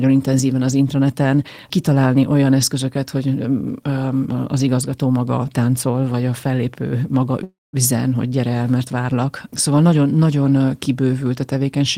intenzíven az intraneten kitalálni olyan eszközöket, hogy mm, mm, az igazgató maga táncol, vagy a fellépő maga üzen, hogy gyere el, mert várlak. Szóval nagyon-nagyon kibővült a tevékenységi